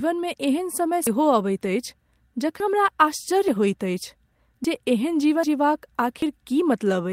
जीवनमे एहन समय सेहो अबैत अछि जखन हमरा आश्चर्य होइत अछि जे एहन जीवन जीबाक आखिर की मतलब